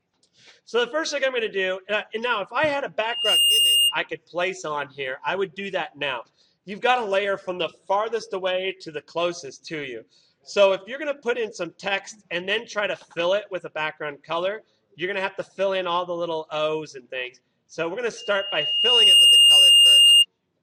So the first thing I'm going to do, and now if I had a background image I could place on here, I would do that now. You've got a layer from the farthest away to the closest to you. So if you're going to put in some text and then try to fill it with a background color, you're going to have to fill in all the little O's and things. So we're going to start by filling it with the color first.